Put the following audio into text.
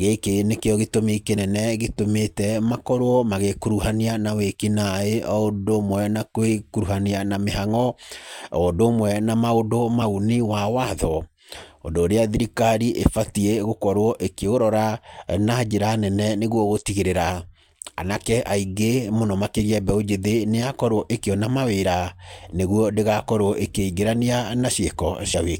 gĩkĩ nĩkĩo gĩtũmi kĩnene gĩtũmĩte makorwo magĩĩkuruhania na wĩkinaĩ o ũndũ ũmwe na gwĩkuruhania na mĩhang'o, o ũndũ ũmwe na maũndũ ma uni wa watho, ũndũ ũrĩa thirikari ĩbatiĩ gũkorwo ĩkĩũrora, na njĩra nene, nĩguo gũtigĩrĩra, anake aingĩ mũno makĩria mbeũ njĩthĩ, nĩ yakorwo ĩkĩona mawĩra, nĩguo ndĩgakorwo ĩkĩingĩrania na ciĩko cia